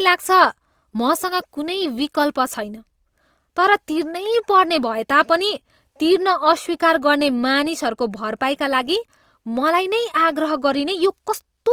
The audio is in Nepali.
लाग्छ मसँग कुनै विकल्प छैन। तर तिर्नैपर्ने भएता पनि तिर्न अस्वीकार गर्ने मानिसहरूको भरपाईका लागि मलाई नै आग्रह गरिने यो कस्तो